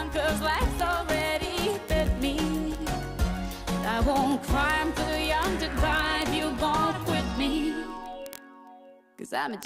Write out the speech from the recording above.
cause life's already bit me I won't cry, I'm too young to die if you won't quit me Cause I'm a